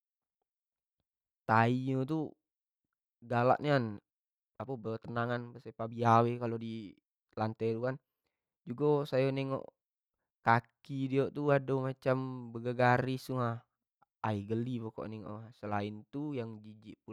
taik nyo tu galak nian apo betenangan bepia bae kalo di lante tu kan, jugo sayo nengok kaki diok tu ado macam begaris-garis tu ha, wai geli pokok nengok nyo tu, wai selain tu sayo jijik